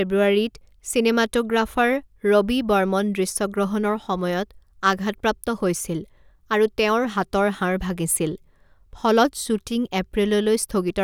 ফেব্ৰুৱাৰীত, চিনেমাট'গ্ৰাফাৰ ৰবি বৰ্মন দৃশ্যগ্ৰহণৰ সময়ত আঘাতপ্ৰাপ্ত হৈছিল আৰু তেওঁৰ হাতৰ হাড় ভাঙিছিল, ফলত শ্বুটিং এপ্ৰিললৈ স্থগিত